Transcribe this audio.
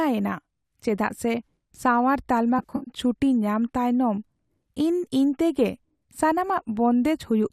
ᱮᱱᱟ ᱪᱮᱫᱟᱜ ᱥᱮ ᱥᱟᱶᱟᱨ ᱛᱟᱞᱢᱟ ᱠᱷᱚᱱ ᱪᱷᱩᱴᱤ ᱧᱟᱢ ᱛᱟᱭᱱᱚᱢ ᱤᱧ ᱤᱧ ᱛᱮᱜᱮ ᱥᱟᱱᱟᱢᱟᱜ ᱵᱚᱱᱫᱮᱡ ᱦᱩᱭᱩᱜ